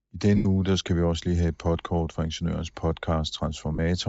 I denne uge, der skal vi også lige have et podkort fra Ingeniørens podcast Transformator.